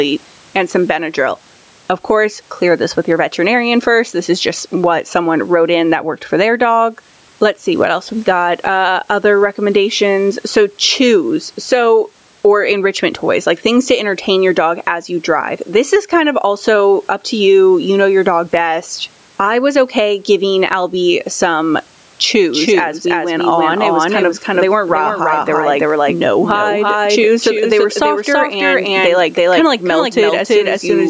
and some Benadryl. Of course, clear this with your veterinarian first. This is just what someone wrote in that worked for their dog. Let's see what else we got. Uh, other recommendations. So choose. So or enrichment toys, like things to entertain your dog as you drive. This is kind of also up to you. You know your dog best. I was okay giving Albie some chews as we went on. It was kind of, they weren't rawhide, they were like no hide chews. So they were softer and they like kind of like melted as soon as you